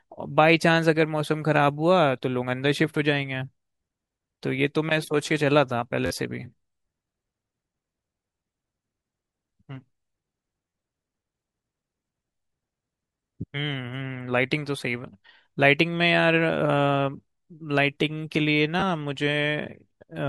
by chance अगर मौसम खराब हुआ तो लोग अंदर शिफ्ट हो जाएंगे तो ये तो मैं सोच के चला था पहले से भी हम्म हम्म लाइटिंग तो सही बना लाइटिंग में यार लाइटिंग के लिए ना मुझे अ,